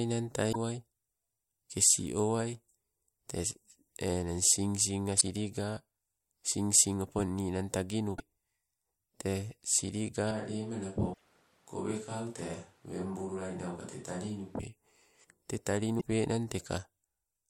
taiuwai, kesiowai tee enang sinsin siliga asing opong ninang taginupe, tee siligalema napo kowekau tee, wembulaki nauka te talinupe. Tee talinupenna teka,